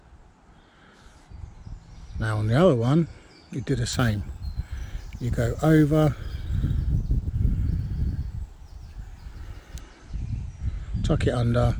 Now on the other one, you do the same. You go over, tuck it under,